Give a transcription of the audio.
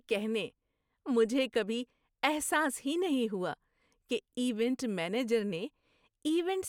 کہنے، مجھے کبھی احساس ہی نہیں ہوا کہ ایونٹ مینیجر نے ایونٹ